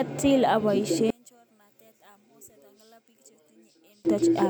Kiatil abaisie choranet ab moset angalale biik chetobanisie amu u tagoch eng